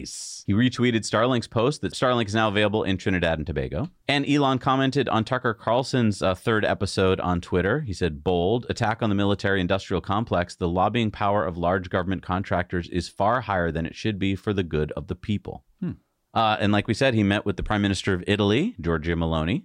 Nice. He retweeted Starlink's post that Starlink is now available in Trinidad and Tobago. And Elon commented on Tucker Carlson's uh, third episode on Twitter. He said, bold attack on the military industrial complex. The lobbying power of large government contractors is far higher than it should be for the good of the people. Hmm. Uh, and like we said, he met with the Prime Minister of Italy, Giorgia Meloni,